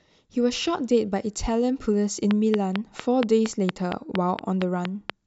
he was shot dead by Italian Police in Milan four days later while on the run